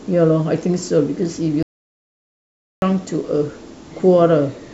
ya lor I think so because if you shrunk to a quarter